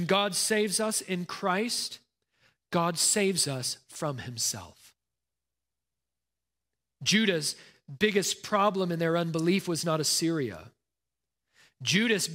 God saves us in Christ, God saves us from himself. Judah's biggest problem in their unbelief was not Assyria. Judah's